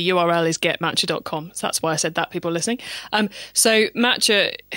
The URL is getmatcha.com. So that's why I said that, people listening. Um, so Matcha